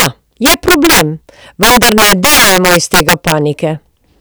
je problem, vendar ne delajmo iz tega panike ...